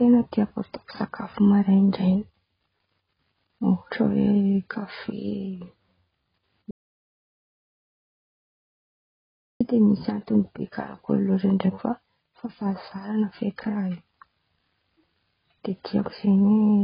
ten̈a tiako ataoko sakafo maraindrain̈y ôhatra oe kafe de misy anton̈y be karakôry loatra ndraiky fa fazaran̈a feky raha io, de tiako zen̈y oe